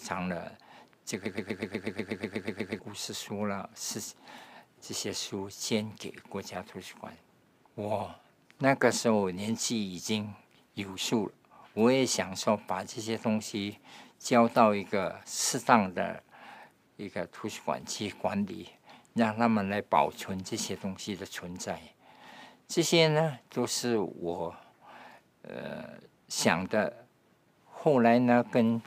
藏的这个故事书啦是。这些书先给国家图书馆。我那个时候年纪已经有数了，我也想说把这些东西交到一个适当的一个图书馆去管理，让他们来保存这些东西的存在。这些呢，都是我呃想的。后来呢，跟